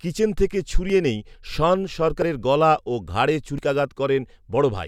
kitchen থেকে ছুরি এনেই শ্যন সরকারের গলা ও ঘাড়ে ছুরিকাঘাত করেন বড়ভাই